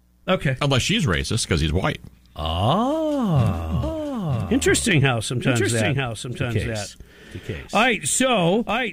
Okay. Unless she's racist because he's white. Ah. Interesting how sometimes that's the case. All right, so